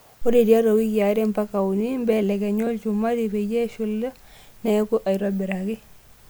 Ore tiatwa wikii are mpaka unii mbelekenyu olchumati peyie eshula nekuu aitobiraki.